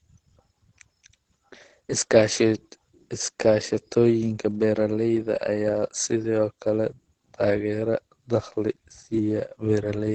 Iskaashatooyinka beeralayda ayaa sidoo kale taageero dhaqaale siiya beeralayda.